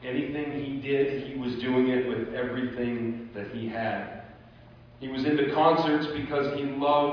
Anything he did, he was doing it with everything that he had. He was into concerts because he loved